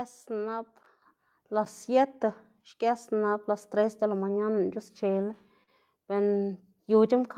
xgesná nap las siete xgesná nap las tres de la mañana lëꞌná c̲h̲uschela, ber yuc̲h̲a mkaꞌl